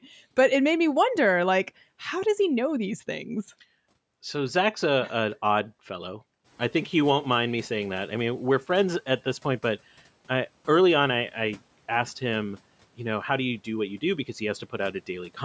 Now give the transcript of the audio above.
But it made me wonder, like, how does he know these things? So Zach's a an odd fellow. I think he won't mind me saying that. I mean, we're friends at this point, but I, uh, early on, I, I asked him you know, how do you do what you do? Because he has to put out a daily